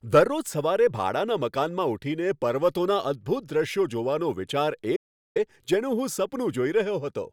દરરોજ સવારે ભાડાના મકાનમાં ઉઠીને પર્વતોના અદભૂત દ્રશ્યો જોવાનો વિચાર એ જેનું હું સપનું જોઈ રહ્યો હતો.